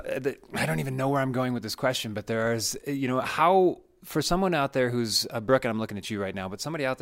uh, I don't even know where I'm going with this question, but there is, you know, how for someone out there who's uh, Brooke, and I'm looking at you right now, but somebody out